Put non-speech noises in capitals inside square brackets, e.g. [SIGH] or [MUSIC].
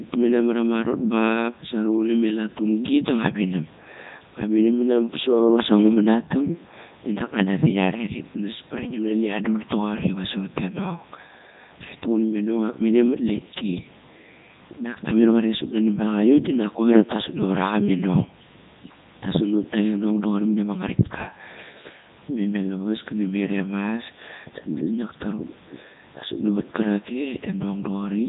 met tamena mar ama arot ba ba sarovone me latu vamgi da ngu vinam. Ngua vinam inamak ba savavat iva ngu manatam dinak ngua nari yarei riknas bari nam nani adul toqori va savat e nong Rituqun ime nong yak mene mat latki Dap tameri vari sut nani me qayu dinak koir nak tu sut navar aqa me nong. Ta sut navat kiak e nong doqori mani ama ngarakt ka Mem e lavas kana me eremas. [UNINTELLIGIBLE] Ta sut navat karak e nong doqori.